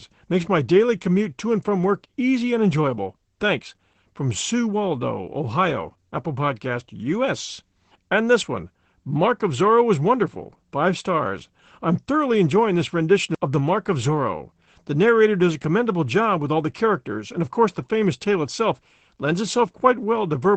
Makes my daily commute to and from work easy and enjoyable. Thanks from Sue Waldo, Ohio, Apple Podcast US. And this one, Mark of Zorro was wonderful, five stars. I'm thoroughly enjoying this rendition of The Mark of Zorro. The narrator does a commendable job with all the characters, and of course, the famous tale itself lends itself quite well to verbal